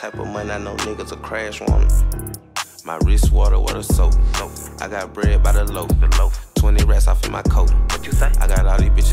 type of money, I know niggas will crash one. My wrist water, water soap. Nope. I got bread by the loaf. The loaf. 20 rats off in my coat. What you say? I got all these bitches